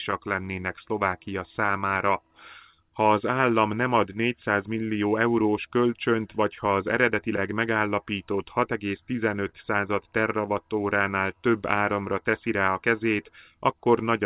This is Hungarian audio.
lennének lennének Szlovákia számára. Ha az állam nem ad 400 millió eurós kölcsönt, vagy ha az eredetileg megállapított 6,15 század terravattóránál több áramra teszi rá a kezét, akkor nagy